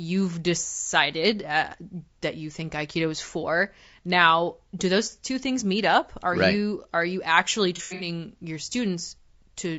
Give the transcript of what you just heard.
you've decided uh, that you think aikido is for now do those two things meet up are right. you are you actually training your students to